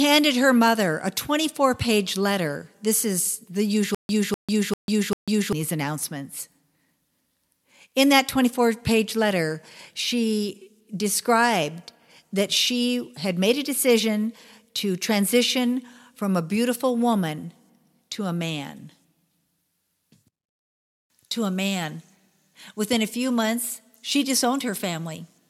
handed her mother a 24 page letter. This is the usual these announcements. In that 24 page letter, she described that she had made a decision to transition from a beautiful woman to a man. To a man. Within a few months, she disowned her family